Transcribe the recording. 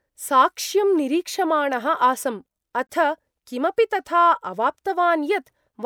साक्ष्यं निरीक्षमाणः आसम्, अथ किमपि तथा अवाप्तवान् यत्